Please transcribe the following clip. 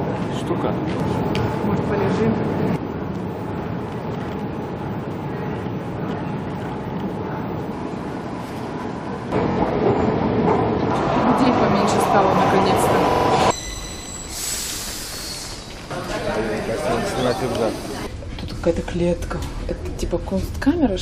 штука. Может, полежим? какая-то клетка. Это типа кунсткамера